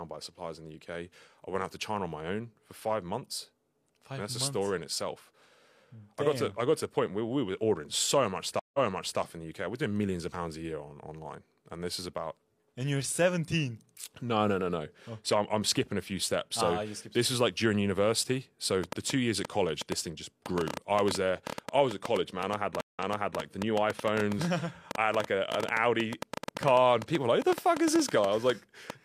by suppliers in the UK. I went out to China on my own for five months. Five that's months. a story in itself. Damn. I got to I got to a point where we were ordering so much stuff in the UK. We're doing millions of pounds a year on online, and this is about. And you're 17. No, no, no, no. Oh. So I'm, I'm, skipping a few steps. So ah, this was like during university. So the two years at college, this thing just grew. I was there. I was at college, man. I had like the new iPhones. I had like a, an Audi car, and people were like, "Who the fuck is this guy?" I was like,